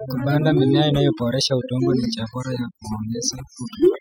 Kupanda mimea inayoboresha udongo ni njia bora ya kuongeza rutuba.